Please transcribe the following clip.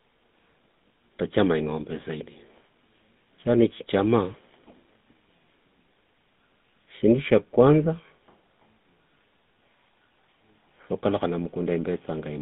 ndachama ing'ombe zaidi, shikira nechichama, shindu shya kwanza nokaluha namkunda imbetsanga